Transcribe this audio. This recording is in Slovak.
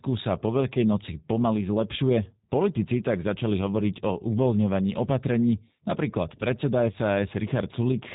sa po Veľkej noci pomaly zlepšuje. Politici tak začali hovoriť o uvoľňovaní opatrení. Napríklad predseda SAS Richard Sulik